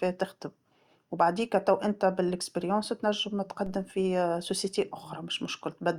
تخدم، وبعديكا تو انت بالتجربة تنجم تقدم في شركات أخرى مش مشكل تبدل.